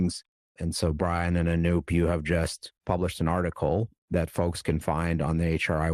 And so, Brian and Anoop, you have just published an article that folks can find on the HRI